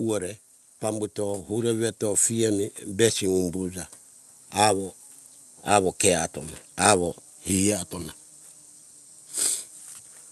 uwore pambuto ureveto fiemi besi umbuja awo - awo ke atona awo e atona